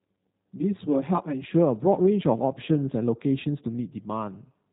this will help ensure a broad range of options and locations to meet demand